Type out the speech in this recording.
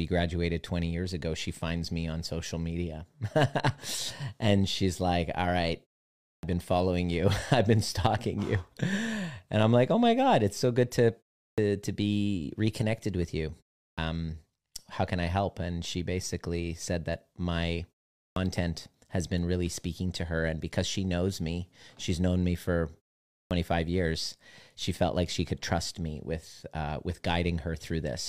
we graduated 20 years ago, she finds me on social media, and she's like, "All right." I've been following you. I've been stalking you. And I'm like, "Oh my god, it's so good to to to be reconnected with you." Um, how can I help? And she basically said that my content has been really speaking to her. And because she knows me, she's known me for 25 years, she felt like she could trust me with, uh, with guiding her through this.